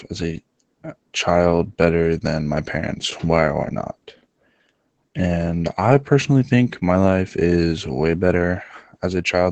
as a uh, child better than my parents? Why or why not? And I personally think my life is way better as a child